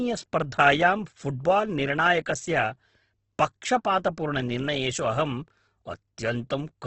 स्थानीयस्पर्धायां फ़ुट्बाल्निर्णायकस्य पक्षपातपूर्णनिर्णयेषु अहम् अत्यन्तं